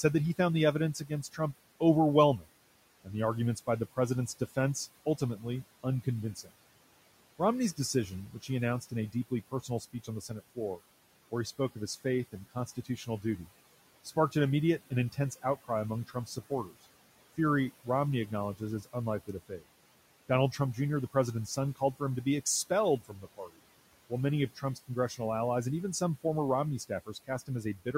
said that he found the evidence against Trump overwhelming and the arguments by the president's defense ultimately unconvincing. Romney's decision, which he announced in a deeply personal speech on the Senate floor, where he spoke of his faith and constitutional duty, sparked an immediate and intense outcry among Trump's supporters theory Romney acknowledges is unlikely to fade. Donald Trump Jr., the president's son, called for him to be expelled from the party, while many of Trump's congressional allies and even some former Romney staffers cast him as a bitter